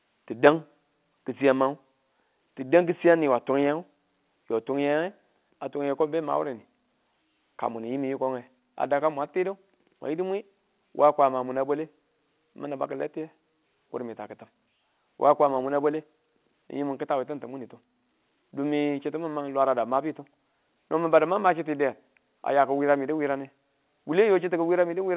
tidang, ki siyang wangu tidang kisiyang niwa tugiye, yo tugiyege a tugiye ko n be ma wureni kamun n yim yikoge a dakan mwang tidu mwang yidu mwi waa kwama muna bwali nmin naba kiletiye kur mita kitim, waa kwama muna bwale n yim n kita we tin timumitu dumi chitu min lwarada a mabitu no min badu mang ma chitu der a ya ki wiramidu wirane, wule yo chitu ki wuramidu